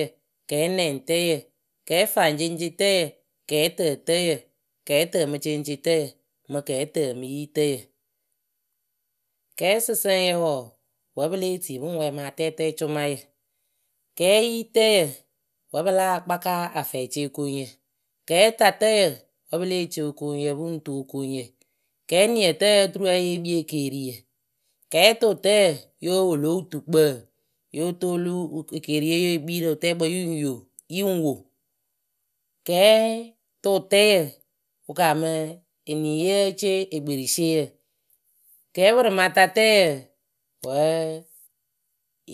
kɛɛnɛŋtǝyǝ, kɛɛfaŋceŋceŋtǝyǝ kɛɛtǝtǝyǝ, kɛɛtǝmǝceŋceŋtǝyǝ mɨ, kɛɛtǝmǝyitǝyǝ. kɛɛsɨsǝŋyǝ wǝǝ w² pɨ lée tii pɨ ŋ wɛɛ mɨ atɛɛtɛɛcʊmayǝ kɛɛyitǝ, wǝ́ pɨ láa kpaka afɛɛceokoŋyǝ, kɛɛtatǝyǝ wǝ́ pɨ lée ce okoŋyǝ pɨ ŋ tu okoŋyǝ kɛɛniǝtǝyǝ oturu ya yée kpii ekeeriyǝ, kɛɛtʊʊtǝyǝ yóo wo lǒ wɨtukpǝ yóo toolu ekeeriye yée kpii rɨ wɨtɛɛkpǝ yɨ ŋ yo yɨ ŋ wo kɛɛtʊʊtǝyǝ wɨ kaamɨ eniyǝ yée ce ekperisieyǝ kɛɛpǝrɩmatatǝyǝ wǝǝ